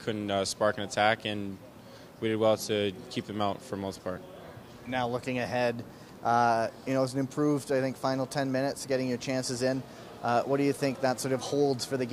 couldn't uh, spark an attack, and we did well to keep them out for the most part. Now looking ahead, uh, you know, was an improved, I think, final 10 minutes, getting your chances in. Uh, what do you think that sort of holds for the